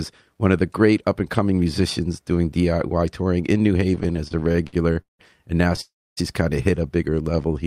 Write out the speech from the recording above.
as one of the great up and coming musicians doing DIY touring in New Haven as a regular. And now she's kind of hit a bigger level